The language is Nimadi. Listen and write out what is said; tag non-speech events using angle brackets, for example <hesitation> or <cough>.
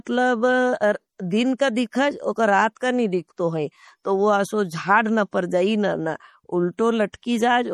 मतलब दिन का दिखाज उका रात का नहीं दिखतो है। तो वो अशो ज्ञाड नपर जाई न न <hesitation> उल्टो लठकी जाज